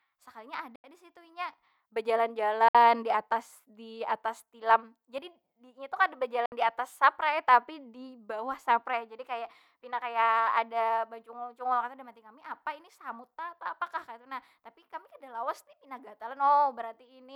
Sakalinya ada di situ inya. Bejalan- jalan di atas di atas tilam. Jadi inya tu kada bejalan di atas saprai, tapi di bawah saprai. Jadi kaya, pina kaya ada bacungul- cungul, kan dalam hati kami apa ini samut kah atau apakah? Kaytu nah. Tapi kami kada lawas nih pina gatalan awak. Oh berarti ini,